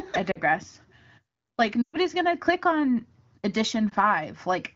I digress. Like nobody's gonna click on edition five. Like,